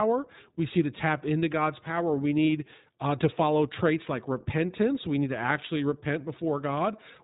power. We see to tap into God's power, we need uh, to follow traits like repentance. We need to actually repent before God.